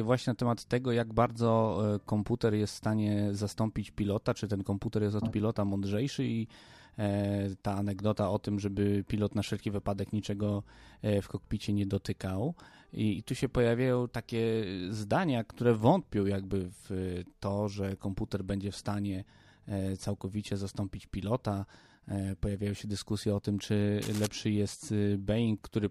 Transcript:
właśnie na temat tego, jak bardzo e, komputer jest w stanie zastąpić pilota, czy ten komputer jest od tak. pilota mądrzejszy i e, ta anegdota o tym, żeby pilot na wszelki wypadek niczego w kokpicie nie dotykał. I, I, tu się pojawiają takie zdania, które wątpią jakby w to, że komputer będzie w stanie całkowicie zastąpić pilota. E, pojawiają się dyskusje o tym, czy lepszy jest y, Boeing, który